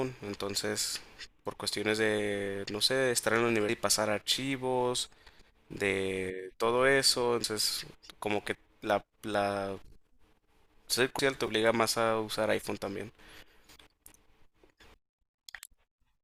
entonces por cuestiones de, no sé, de estar en la universidad y pasar archivos, de todo eso, entonces como que la, la círculo social te obliga más a usar iPhone también.